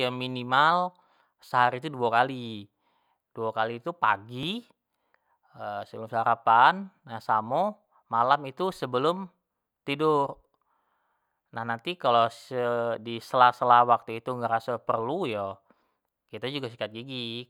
yo minimal, sehari tu duo kali, duo kali tu pagi sebelum sarapan, samo malam tu sebelum tidur, nah, nanti kalo di se- sela-sela waktu itu ngeraso perlu yo kito jugo sikat gigi, yo